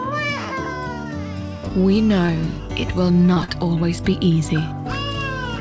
We know it will not always be easy, but